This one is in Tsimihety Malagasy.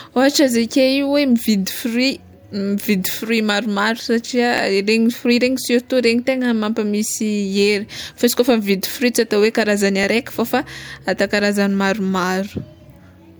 ôhatra izy ake igny mividy fruit mividy fruit maromaro satria regny fruit regny surtout regny tegna mampamisy hery, fa izy kôfa mividy fruit tsy atao hoe karazany araiky fô fa atao karazany maromaro.